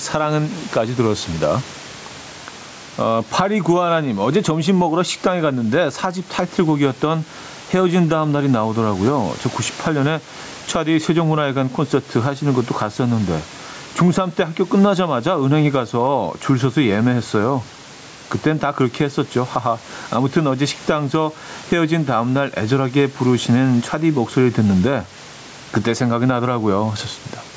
사랑은까지 들었습니다. 어, 파리 구하나님 어제 점심 먹으러 식당에 갔는데 사집 타이틀곡이었던 헤어진 다음 날이 나오더라고요. 저 98년에 차디 세종문화회관 콘서트 하시는 것도 갔었는데 중3 때 학교 끝나자마자 은행에 가서 줄 서서 예매했어요. 그땐 다 그렇게 했었죠. 하하. 아무튼 어제 식당서 헤어진 다음날 애절하게 부르시는 차디 목소리를 듣는데 그때 생각이 나더라고요. 하셨습니다.